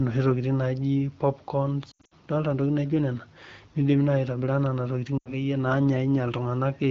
noshi tokitin naijo popcorns idolta naa nona indim aitua nona tokitin nanya ltunganak